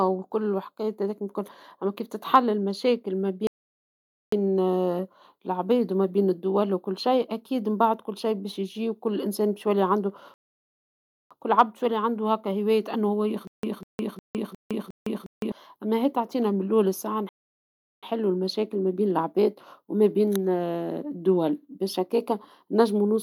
وكل وحكايات هيك ممكن كيف تتحل المشاكل ما بين آآ العباد وما بين الدول وكل شيء أكيد من بعد كل شيء باش يچي وكل إنسان باش يولي عندو كل عبد شو اللى عندو هاكا هوايات أنو هو يخدم أما هيك تعطينا حلو لسه نحلو المشاكل ما بين العباد وما بين آآ الدول بيش هكاكا نچموا نوصلوا